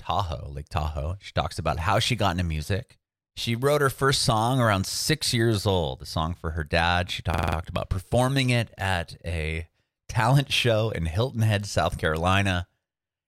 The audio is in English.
Tahoe, Lake Tahoe. She talks about how she got into music. She wrote her first song around six years old, a song for her dad. She talked about performing it at a talent show in Hilton Head, South Carolina,